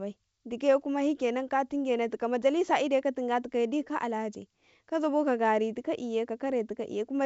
bai dukaye kuma katungena tukau mala bin dai katunga tukaye gidika. Alhaji ka zabu ka gari ka kare tuka biye